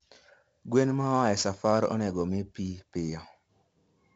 Gwen moaesafar onego omii pii piyo